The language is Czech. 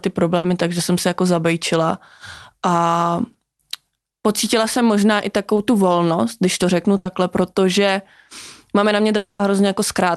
ty problémy takže jsem se jako zabejčila a pocítila jsem možná i takovou tu volnost, když to řeknu takhle, protože máme na mě hrozně jako zkrátka.